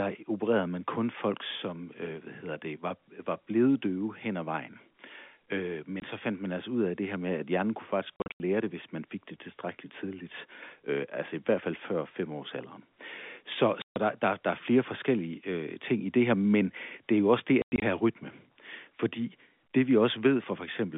der opererede man kun folk, som øh, hvad hedder det, var, var blevet døve hen ad vejen. Øh, men så fandt man altså ud af det her med, at hjernen kunne faktisk godt lære det, hvis man fik det tilstrækkeligt tidligt. Øh, altså i hvert fald før alderen. Så, der, der, der er flere forskellige øh, ting i det her, men det er jo også det, at det her rytme. Fordi det vi også ved for for eksempel